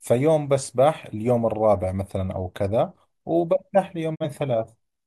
فيوم بسبح اليوم الرابع مثلا أو كذا وبرتاح ليومين ثلاث